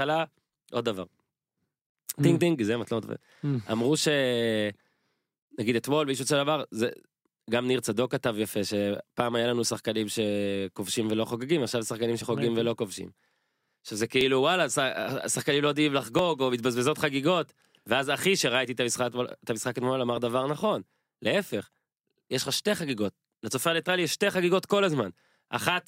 עוד דבר. Mm. דינג דינג, זה מתלות, לא mm. אמרו ש... נגיד אתמול מישהו צריך עבר זה גם ניר צדוק כתב יפה שפעם היה לנו שחקנים שכובשים ולא חוגגים עכשיו שחקנים שחוגגים ולא כובשים. שזה כאילו וואלה שחקנים לא יודעים לחגוג או מתבזבזות חגיגות ואז אחי שראיתי את המשחק את המשחק אתמול אמר דבר נכון להפך. יש לך שתי חגיגות לצופה הליטרלי יש שתי חגיגות כל הזמן אחת